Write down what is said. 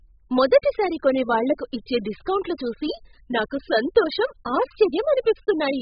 మొదటిసారి కొనేవాళ్ళకి ఇచ్చే డిస్కౌంట్లు చూసి నాకు సంతోషం, ఆశ్చర్యం అనిపిస్తున్నాయి.